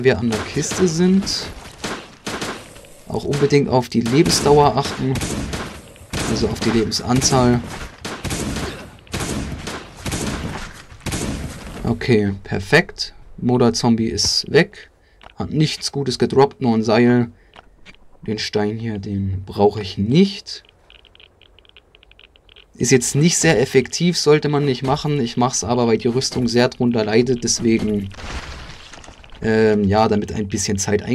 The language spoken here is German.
wir an der Kiste sind. Okay. Auch unbedingt auf die Lebensdauer achten. Also auf die Lebensanzahl. Okay, perfekt. Moda-Zombie ist weg. Hat nichts Gutes gedroppt, nur ein Seil. Den Stein hier, den brauche ich nicht. Ist jetzt nicht sehr effektiv, sollte man nicht machen. Ich mache es aber, weil die Rüstung sehr drunter leidet. Deswegen, ähm, ja, damit ein bisschen Zeit